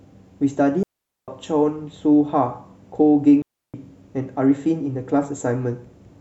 we study about Chan Soh Ha Goh Keng and Arifin in the class assignment